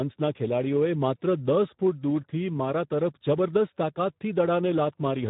ફ્રાન્સના ખેલાડીઓએ માત્ર 10 ફૂટ દૂરથી મારા તરફ જબરદસ્ત તાકાતથી દડાને લાત મારી